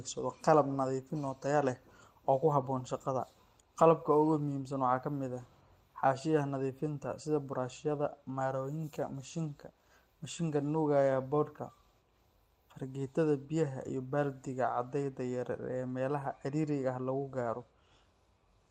qalab nadifin oo taya leh, oo kuxabon shagada, qalabka o gu muximsan waxa kamid ah, xashiyaxa nadifinta, sidhe brush yada, mnaroyinka, mishinka, mishinkan nugaya borka, faragetada biyaxa, iyo baldiga adeyda yaryar ee melaha ciririga lagugaro,